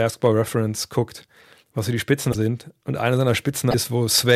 Basketball Reference guckt, was hier die Spitznamen sind. Und einer seiner Spitznamen ist wo Swaggy